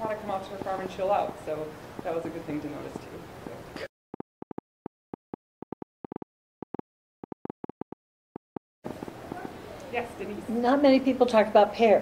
want to come out to the farm and chill out. So that was a good thing to notice too. Yes, Denise. Not many people talk about pears.